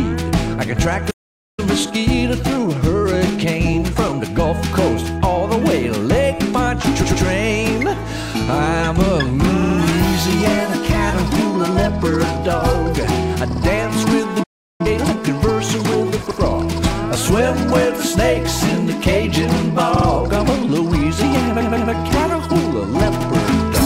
beat. I can track mosquito through a hurricane from the Gulf Coast. dog. I dance with the gators and converse with the frogs. I swim with snakes in the Cajun bog. I'm a Louisiana Catahoula leopard